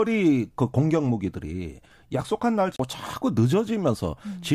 그 공격 무기들이 약속한 날짜에 자꾸 늦어지면서 음.